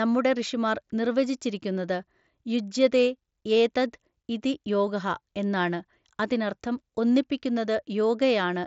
നമ്മുടെ ഋഷിമാർ നിർവചിച്ചിരിക്കുന്നത് യുജ്യതേ ഏതദ് ഇതി യോഗഃ എന്നാണ്, അതിനർത്ഥം ഒന്നിപ്പിക്കുന്നത് യോഗയാണ്